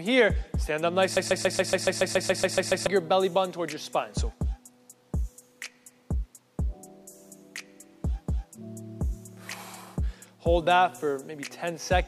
here, stand up nice your belly button towards your spine. So Hold that for maybe 10 seconds.